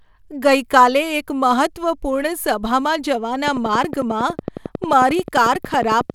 ગઈકાલે એક મહત્ત્વપૂર્ણ સભામાં જવાના માર્ગમાં મારી કાર ખરાબ